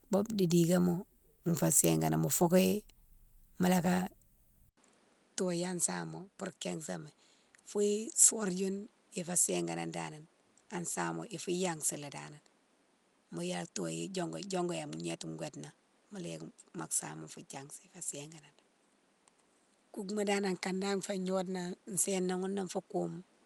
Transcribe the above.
Bodou dikema fé siganan, mo foukiyi mola ka toye an sama pour kinsoma fou soriyounne fé siganan danan an sama ifou yansi danan, mola toyi diongou, diongou an yétima gouwet na mola yike mo sama fou diansi fo siganan. Koukma danan kane dane fé a gnode na séna ghounné fa koume,